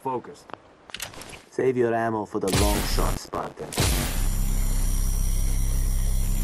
focused. Save your ammo for the long shot, Spartan.